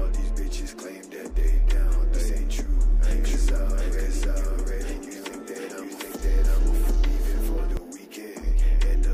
All these bitches claim that they down. This ain't true, cause I already knew. You think that I'm a fool, leaving for the weekend. End